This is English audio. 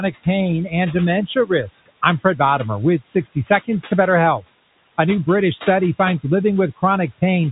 chronic pain, and dementia risk. I'm Fred Bottomer with 60 Seconds to Better Health. A new British study finds living with chronic pain